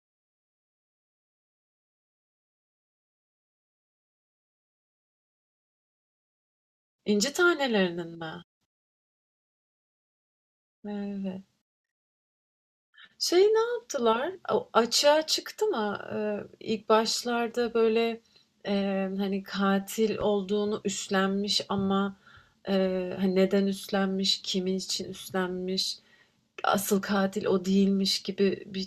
İnci Taneleri'nin mi? Evet. Şey ne yaptılar? O açığa çıktı mı? Ee, ilk başlarda böyle e, hani katil olduğunu üstlenmiş ama e, hani neden üstlenmiş, kimin için üstlenmiş, asıl katil o değilmiş gibi bir